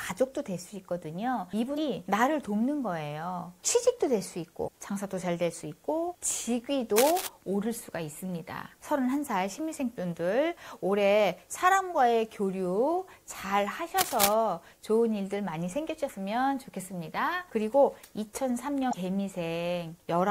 가족도 될 수 있거든요. 이분들이 나를 돕는 거예요. 취직도 될 수 있고 장사도 잘 될 수 있고 직위도 오를 수가 있습니다. 31살 신미생분들 올해 사람과의 교류 잘 하셔서 좋은 일들 많이 생겨주으면 좋겠습니다. 그리고 2003년 개미생